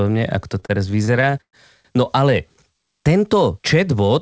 ako to teraz vyzerá. No ale tento chatbot